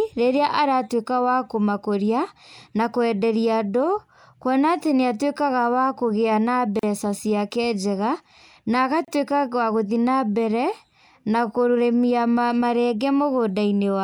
rĩrĩa aratuĩka wa kũmakũria, na kwenderia andũ, kuona atĩ nĩatuĩkaga wa kũgĩa na mbeca ciake njega, na agatuĩkaga wa gũthiĩ nambere na kũrĩmia ma marenge mũgũndainĩ